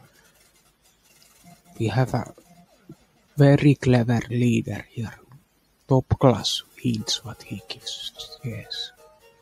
We have a very clever leader here. Top class hints what he gives us. Yes.